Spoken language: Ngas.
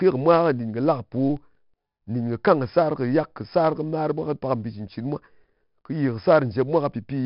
kɨ mwa nɗin kɨ la kɨ pò, nɗin kɨ kang kɨ sar, kɨ yak kɨ sar, kɨ mar mwa, kɨ pak mbì cɨn-cɨn mwa. Kɨ yè kɨ sar njèp mwa ka pì